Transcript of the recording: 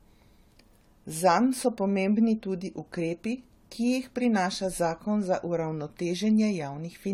Zanj so pomembni tudi ukrepi, ki jih prinaša zakon za uravnoteženje javnih